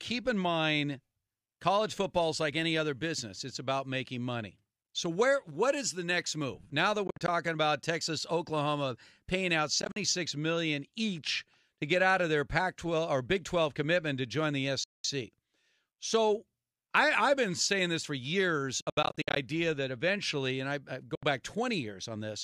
keep in mind college football is like any other business, it's about making money. So where what is the next move? Now that we're talking about Texas, Oklahoma paying out 76 million each to get out of their Pac-12 or Big 12 commitment to join the SEC. So I, have been saying this for years about the idea that eventually, and I, I go back 20 years on this,